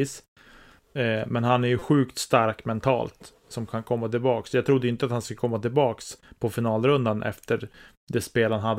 vis. Eh, men han är ju sjukt stark mentalt som kan komma tillbaks. Jag trodde inte att han skulle komma tillbaks på finalrundan efter det spel han hade